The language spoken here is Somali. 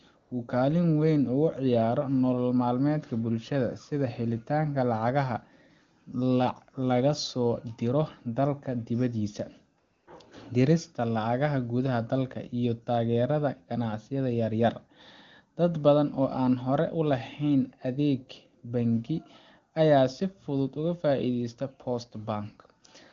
ugaalin weyn uga ciyaaro nolol maalmeedka bulshada sida helitaanka lacagaha laga soo diro dalka dibaddiisa, dirista lacagaha gudaha dalka, iyo taageerada ganacsiyada yar-yar. Dad badan oo aan hore u lahayn adeeg bangi ayaa si fudud uga faa’iideysta Post Bank